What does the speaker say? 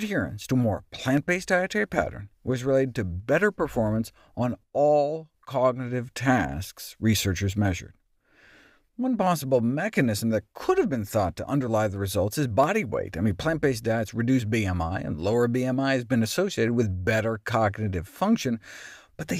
adherence to a more plant-based dietary pattern was related to better performance on all cognitive tasks researchers measured. One possible mechanism that could have been thought to underlie the results is body weight. I mean, plant-based diets reduce BMI, and lower BMI has been associated with better cognitive function, but they